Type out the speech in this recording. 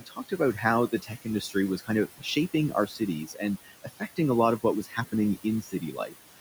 talked about how the tech industry was kind of shaping our cities and affecting a lot of what was happening in city life.